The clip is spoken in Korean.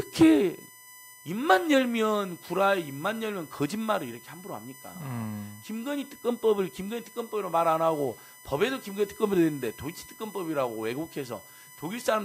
그렇게 입만 열면 구라에 입만 열면 거짓말을 이렇게 함부로 합니까? 음. 김건희 특검법을 김건희 특검법으로 말 안 하고 법에도 김건희 특검법이 되는데 도이치 특검법이라고 왜곡해서 독일 사람들이